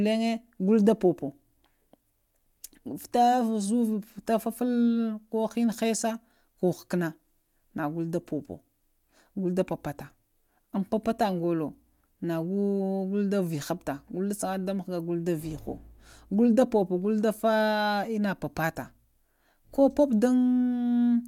ghulange da popo, vita hənə haisa ko ghkana na go da popo, gwe da papata, am papatah golo nago ghul da vəhafta no go ɗa sokoho da mghhga go da voho, ghwe da popo go da fata inna papata la pop dam